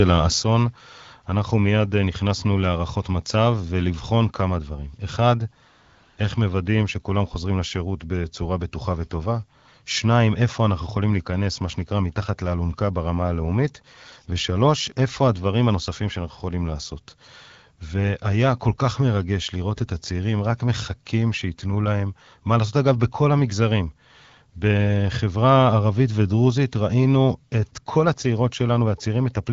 האסון, אנחנו מיד אה, נכנסנו להערכות מצב ולבחון כמה דברים. אחד, איך מוודאים שכולם חוזרים לשירות בצורה בטוחה וטובה. שניים, איפה אנחנו יכולים להיכנס, מה שנקרא, מתחת לאלונקה ברמה הלאומית, ושלוש, איפה הדברים הנוספים שאנחנו יכולים לעשות. והיה כל כך מרגש לראות את הצעירים רק מחכים שייתנו להם מה לעשות, אגב, בכל המגזרים. בחברה ערבית ודרוזית ראינו את כל הצעירות שלנו והצעירים מטפלים